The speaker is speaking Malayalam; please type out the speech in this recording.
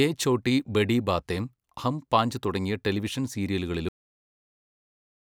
ഛോട്ടി ബഡി ബാതേം, ഹം പാഞ്ച് തുടങ്ങിയ ടെലിവിഷൻ സീരിയലുകളിലും